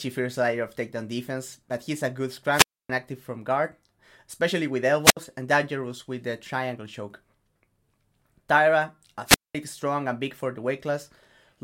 first layer of takedown defense, but he's a good scrambler and active from guard, especially with elbows and dangerous with the triangle choke. Taira, athletic, strong, and big for the weight class,